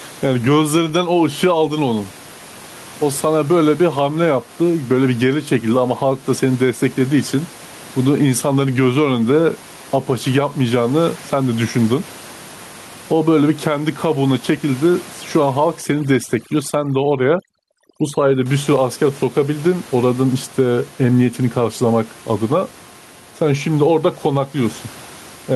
yani gözlerinden o ışığı aldın onun. O sana böyle bir hamle yaptı. Böyle bir geri çekildi ama halk da seni desteklediği için bunu insanların gözü önünde apaçık yapmayacağını sen de düşündün. O böyle bir kendi kabuğuna çekildi. Şu an halk seni destekliyor. Sen de oraya bu sayede bir sürü asker sokabildin. Oradan işte emniyetini karşılamak adına. Sen şimdi orada konaklıyorsun.